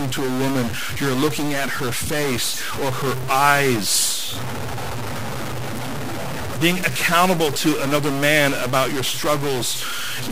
to a woman, you're looking at her face or her eyes. Being accountable to another man about your struggles